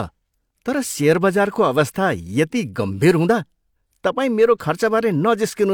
तर सेयर बजारको अवस्था यति गम्भीर हुँदा तपाईँ मेरो खर्चबारे नजिस्किनुहोस्